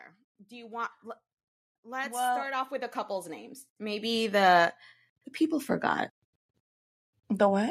Do you want let's well, start off with a couple's names. Maybe the the people forgot. The what?